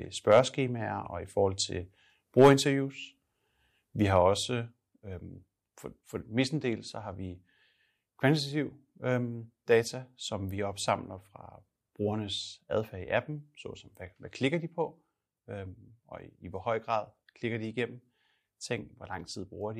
spørgeskemaer og i forhold til brugerinterviews. Vi har også, øhm, for, for del, så har vi kvantitativ øhm, data, som vi opsamler fra brugernes adfærd i appen, såsom hvad, hvad klikker de på, øhm, og i, i hvor høj grad klikker de igennem ting, hvor lang tid bruger